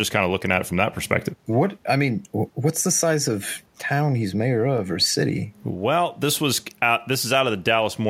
just kind of looking at it from that perspective. What I mean, what's the size of town he's mayor of or city? Well, this was out, this is out of the Dallas